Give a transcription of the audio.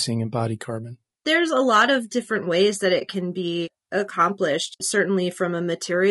embodied carbon? There's a lot of different ways that it can be accomplished, certainly from a material